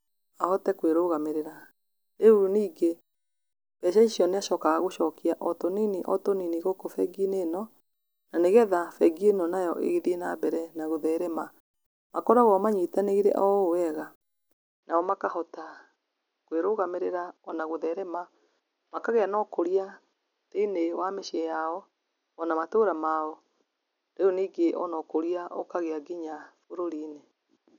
ahote kwĩrũgamĩrĩra. Rĩu ningĩ, mbeca icio nĩ acokaga gũcokia o tũnini, o tũnini, gũkũ bengi-inĩ ĩno, na nĩgetha bengĩ ĩno nayo ĩgĩthiĩ na mbere na gũtherema, makoragwo manyitanĩire o ũũ wega, nao makahota kwĩrũgamĩrĩra ona gũtherema, makagĩa na ũkũria thĩinĩ wa mĩciĩ yao, ona matũra mao, rĩu ningĩ ona ũkũria ũkagĩa nginya bũrũri-inĩ.